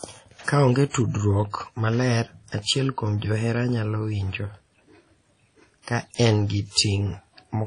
Ka onge tudruok maler, achiel kuom johera nyalo winjo ka en gi ting’